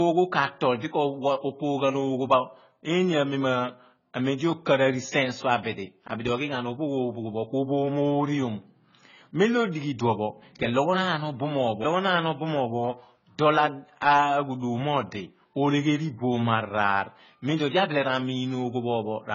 oogho katoo̱l di ko opooghan oogho pho eeni amem, mem di okaar a rescience pho abidi abidi oghighan opoogh ooghoo pho kuomo oriom membo odighi iduon pho keloghonaan obumung pho dool aghudum moor odi olegherii iboom araar. Memdi abile r'amiin oghoopho pho,